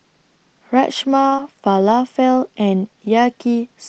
Rajma Falafel and Yaki